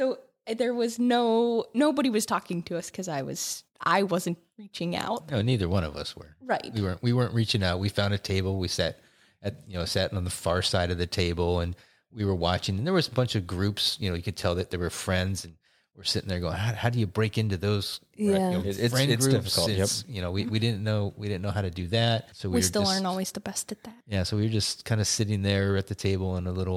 So eh, there was no nobody was talking to us because I was I wasn't reaching out. No, neither one of us were. Right. We weren't we weren't reaching out. We found a table. We sat at you know sat on the far side of the table and we were watching. And there was a bunch of groups. You know, you could tell that there were friends and we're sitting there going, how, how do you break into those yeah. you know, it's, friend it's groups? Difficult. It's, yep. You know, we, we didn't know we didn't know how to do that. So we, we still just, aren't always the best at that. Yeah, so we were just kind of sitting there at the table and a little